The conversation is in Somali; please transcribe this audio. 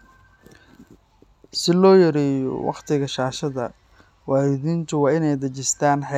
si loyareyo wagtiga shashada, walidintu wa inay dajistan